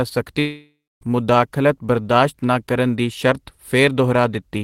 ਸਖਤੀ ਮੁਦਾਖਲਤ ਬਰਦਾਸ਼ਤ ਨਾ ਕਰਨ ਦੀ ਸ਼ਰਤ ਫੇਰ ਦੁਹਰਾ ਦਿਤੀ.